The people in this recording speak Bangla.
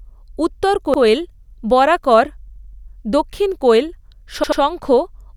উত্তর কোয়েল, বরাকর, দক্ষিণ কোয়েল, শঙ্খ